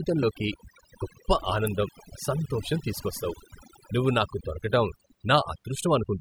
జీవితంలోకి గొప్ప ఆనందం, సంతోషం తీసుకొస్తావు. నువ్వు నాకు దొరకటం నా అదృష్టం అనుకుంటాను.